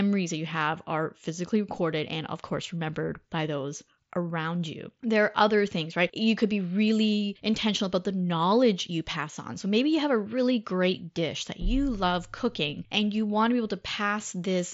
memories that you have are physically recorded and, of course, remembered by those around you. There are other things, right? You could be really intentional about the knowledge you pass on. So maybe you have a really great dish that you love cooking and you want to be able to pass this